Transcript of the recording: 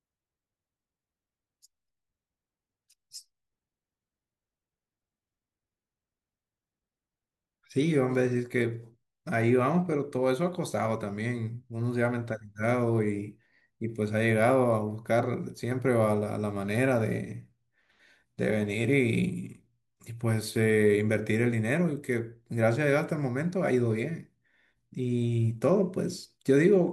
Sí, hombre, decir que ahí vamos, pero todo eso ha costado también. Uno se ha mentalizado y, y pues ha llegado a buscar siempre a la, la manera de, de venir y, y, pues eh, invertir el dinero y que gracias a Dios hasta el momento ha ido bien. Y todo, pues yo digo,